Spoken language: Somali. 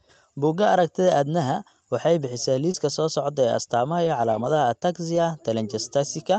Bugaa aragtida aDdanaha waxay bixisaa liiska soo socda ee astamaha iyo calaamadaha Ataxia telangiectasiaka.